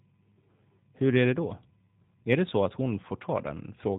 Hur är det då? Är det så att hon får ta den frågan?